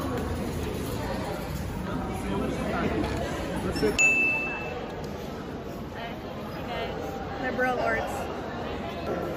several orts.